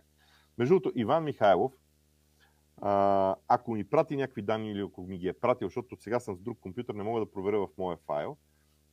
Между другото, Иван Михайлов, ако ми прати някакви данни или ако ми ги е пратил, защото сега съм с друг компютър, не мога да проверя в моя файл,